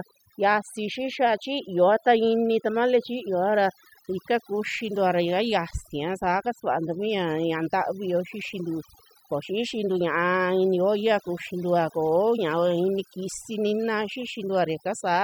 xiasi xixia chiyoa, ta ini tamale chiyoa ra ika kuxintua ra yaka xiasia saa kasuantu mi ya ñia'a ntavi yoo xixintu, koo xixintu ñia'a ini olla kuxintua, koo ñia'a inii kisi nina xixintua ra ika saa